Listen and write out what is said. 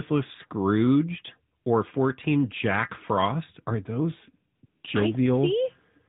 list Scrooged or 14 Jack Frost are those jovial? I see?